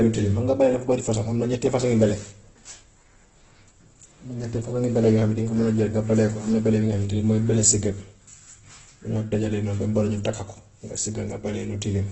lu tilim, xam nga bale dafa bari façon, am na ñetti fasoŋi bale. Ñetti fasoŋi bale yoo xam ne dinga ko mun a jël nga balee ko. Am na bale yu nga xamante ni mooy bale sëgga bi, dañoo dajale noonu ba mu bari ñu takk ko nga sëgga nga bale lu tilim